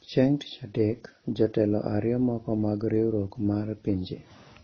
Chieng ' Tich Adek, jotelo ariyo moko mag Riwruok mar Pinje